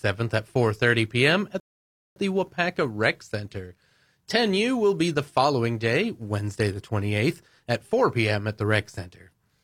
at 4:30 p.m. at the Waupaca Rec Center. 10U will be the following day, Wednesday the 28th at 4 p.m. at the Rec Center.